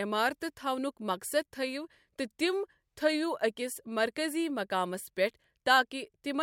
عِمارتہٕ تھونُک مقصد تھوِو تہٕ تِم تھوِو أکِس مَرکَزِی مقامس پٮ۪ٹھ تاکہِ تِمَن